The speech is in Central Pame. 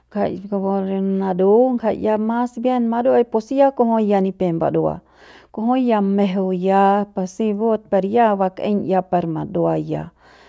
ngjai kupu re naru ya ngjai mas bien maru'ui pus ya kujui ya ni pe mbarua kujui ya mejeu ya pu si but per ya bak'eiñ ya par madua ya,